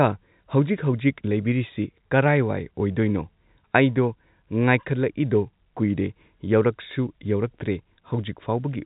ꯍꯧꯖꯤꯛ ꯍꯧꯖꯤꯛ ꯂꯩꯕꯤꯔꯤꯁꯤ ꯀꯔꯥꯏ ꯋꯥꯏ ꯑꯣꯏꯗꯣꯏꯅꯣ ꯑꯩꯗꯣ ꯉꯥꯏꯈꯠꯂꯛꯏꯗꯣ ꯀꯨꯏꯔꯦ ꯌꯧꯔꯛꯁꯨ ꯌꯧꯔꯛꯇ꯭ꯔꯦ ꯍꯧꯖꯤꯛ ꯐꯥꯎꯕꯒꯤ